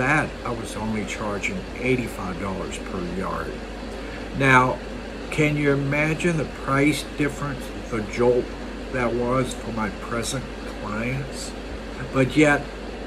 that, I was only charging $85 per yard. Now, can you imagine the price difference, the jolt that was for my present clients? But yet,